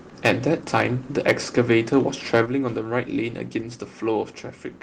at that time the excavator was travelling on the right lane against the flow of traffic